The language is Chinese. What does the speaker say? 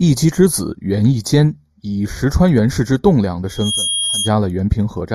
义基之子源义兼以石川源氏之栋梁的身份参加了源平合战